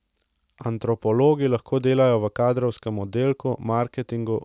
Antropologi lahko delajo v kadrovskem oddelku, marketingu,